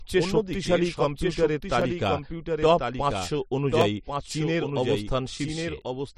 অন্যদিকে, সবচেয়ে শক্তিশালী কম্পিউটারের তালিকা ‘টপ পাঁচশো’ অনুযায়ী, চীনের অবস্থান শীর্ষে